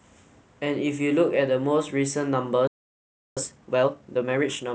and if you look at the most recent numbers well the marriage